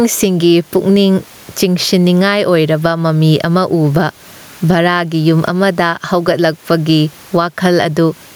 ꯆꯤꯡꯁꯤꯡꯒꯤ ꯄꯨꯛꯅꯤꯡ ꯆꯤꯡꯁꯤꯟꯅꯤꯡꯉꯥꯏ ꯑꯣꯏꯔꯕ ꯃꯃꯤ ꯑꯃ ꯎꯕ ꯚꯔꯥꯒꯤ ꯌꯨꯝ ꯑꯃꯗ ꯍꯧꯒꯠꯂꯛꯄꯒꯤ ꯋꯥꯈꯜ ꯑꯗꯨ